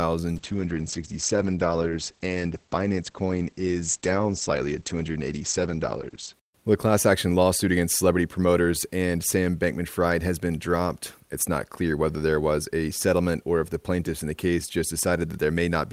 $1,267. And Binance Coin is down slightly at $287. The class action lawsuit against celebrity promoters and Sam Bankman Fried has been dropped. It's not clear whether there was a settlement or if the plaintiffs in the case just decided that there may not